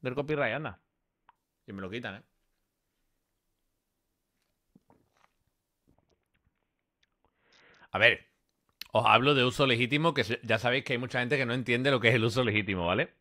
del copyright, anda. Y me lo quitan, ¿eh? A ver, os hablo de uso legítimo, que ya sabéis que hay mucha gente que no entiende lo que es el uso legítimo, ¿vale?